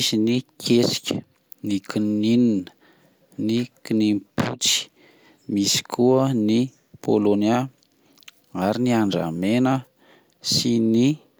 ny kesika ,ny kininina, ny kininin-potsy, misy koa ny polonia, ary ny andramena sy ny